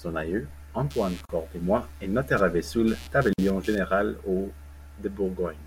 Son aïeul, Antoine Cordemoy, est notaire à Vesoul, tabellion général au de Bourgogne.